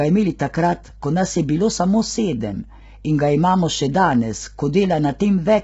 ga imeli takrat, ko nas je bilo samo sedem, in ga imamo še danes, ko dela na tem